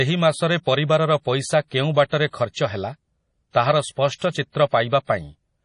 ସେହି ମାସରେ ପରିବାରର ପଇସା କେଉଁ ବାଟରେ ଖର୍ଚ୍ଚ ହେଲା, ତାହାର ସ୍ପଷ୍ଟ ଚିତ୍ର ପାଇବା ପାଇଁ